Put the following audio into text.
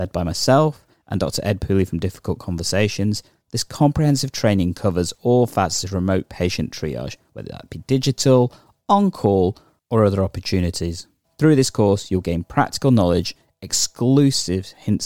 Led by myself and Dr. Ed Pooley from Difficult Conversations, this comprehensive training covers all facets of remote patient triage, whether that be digital, on call, or other opportunities. Through this course, you'll gain practical knowledge, exclusive hints